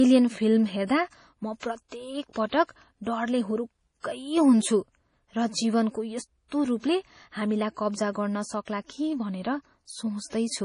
"Alien" film हेर्दा म प्रत्येकपटक डरले हुरुक्कै हुन्छु र जीवनको यस्तो रूपले हामीलाई कब्जा गर्न सक्ला कि भनेर सोच्दै छु।